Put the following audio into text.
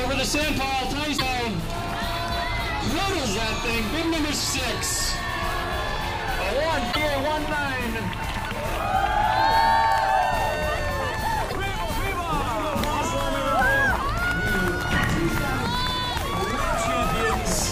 the St. Paul, Tystone. What is that thing, big number six. 148-19.